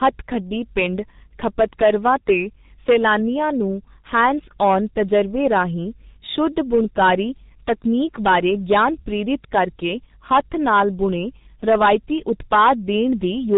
ਹੱਥਖੱਡੀ ਪਿੰਡ ਖਪਤਕਰਵਾਂ ਤੇ ਸੈਲਾਨੀਆਂ ਨੂੰ ਹੈਂਡਜ਼ ਆਨ ਤਜਰਬੇ ਰਾਹੀਂ ਸ਼ੁੱਧ ਬੁਣਕਾਰੀ ਤਕਨੀਕ ਬਾਰੇ ਗਿਆਨ ਪ੍ਰੇਰਿਤ ਕਰ ਕੇ ਹੱਥ ਨਾਲ ਬੁਣੇ ਰਵਾਇਤੀ ਉਤਪਾਦ ਦੇਣ ਦੇ